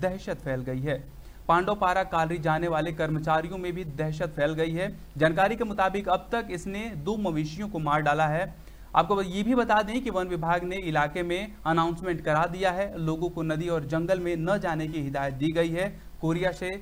दहशत फैल गई है पारा कालरी जाने वाले कर्मचारियों में भी दहशत फैल गई है जानकारी के मुताबिक अब तक इसने दो मवेशियों को मार डाला है आपको ये भी बता दें कि वन विभाग ने इलाके में अनाउंसमेंट करा दिया है लोगों को नदी और जंगल में न जाने की हिदायत दी गई है कोरिया से